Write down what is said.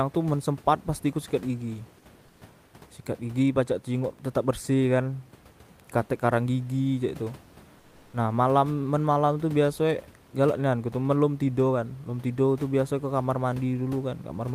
tu men sempat pasti ku sikat gigi sikat gigi pacak tejinggok tetap berseh kan katek karang gigi cak tu nah malam men malam tu biaso e galak nian ku tu men lom tido kan lom tido tu biaso ku tu ke kamar mandi dulu kan kamar